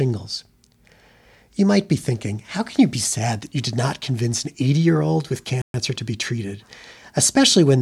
shingles. You might be thinking, how can you be sad that you did not convince an 80 year old with cancer to be treated, especially when